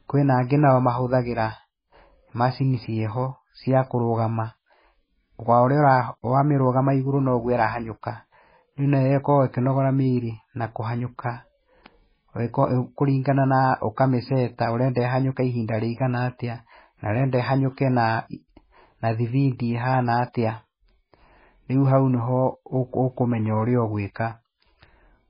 kwĩnangĩ nao mahũthagĩra macini ciĩho cia kũrũgama owamĩrũgama igũrũ noguo ĩrahanyũka rĩu nayo ĩkoo ĩkĩnogora mĩĩrĩ na kũhanyũka, kũringana na ũkamĩceta ũrenda ĩhanyũke ihinda rĩigana atĩa ,ũrenda ĩhanyũke na thibindi ĩhaana atĩa, rĩu hau nĩho ũkũmenya ũrĩa ũgũĩka